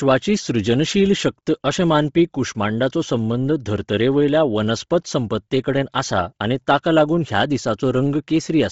विश्वाची सृजनशील शक्त अशें मानपी कुश्मांडाचो संबंद धर्तरेवयल्या वनस्पत संपत्तेकडेन आसा आनी ताका लागून ह्या दिसाचो रंग केसरी